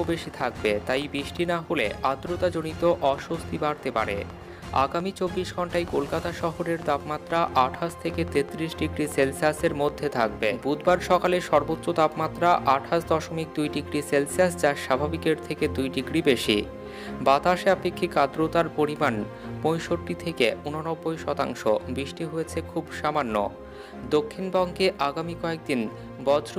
বেশি থাকবে তাই বৃষ্টি না হলে আর্দ্রতাজনিত অস্বস্তি বাড়তে পারে আগামী চব্বিশ ঘন্টায় কলকাতা শহরের তাপমাত্রা আঠাশ থেকে তেত্রিশ ডিগ্রি সেলসিয়াসের মধ্যে থাকবে বুধবার সকালে সর্বোচ্চ তাপমাত্রা আঠাশ দশমিক দুই ডিগ্রি সেলসিয়াস যা স্বাভাবিকের থেকে দুই ডিগ্রি বেশি বাতাসে আপেক্ষিক আর্দ্রতার পরিমাণ পঁয়ষট্টি থেকে উননব্বই শতাংশ বৃষ্টি হয়েছে খুব সামান্য দক্ষিণবঙ্গে আগামী কয়েকদিন